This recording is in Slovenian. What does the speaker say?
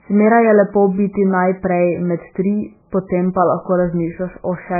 Zmeraj je lepo biti najprej med tri, potem pa lahko razmišljaš o še